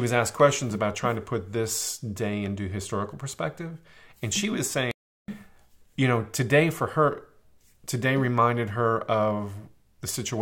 was asked questions about trying to put this day into historical perspective. And she was saying, you know, today for her, today reminded her of the